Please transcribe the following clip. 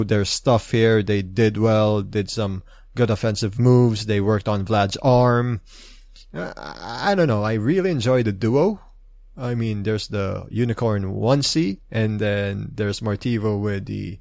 their stuff here. They did well, did some good offensive moves. They worked on Vlad's arm. Uh, I don't know. I really enjoy the duo. I mean, there's the unicorn one C, and then there's Martivo with the,